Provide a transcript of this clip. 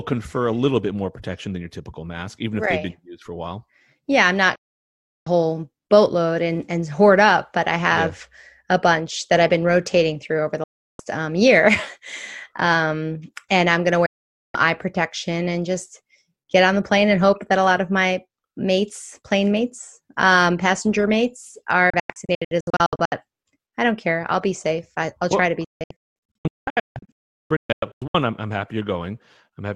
confer a little bit more protection than your typical mask, even if right. they've been used for a while. Yeah, I'm not whole boatload and and hoard up, but I have yeah. a bunch that I've been rotating through over the um, year, um, and I'm gonna wear eye protection and just get on the plane and hope that a lot of my mates, plane mates, um, passenger mates, are vaccinated as well. But I don't care. I'll be safe. I, will well, try to be safe. I'm glad that you bring that up because one, I'm, I'm happy you're going. I'm happy